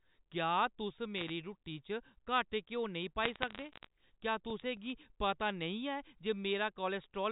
क्या तुस मेरी रुट्टी च घट्ट घ्यो नेईं पाई सकदे? क्या तुसें गी पता नेईं ऐ जे मेरा कोलेस्ट्राल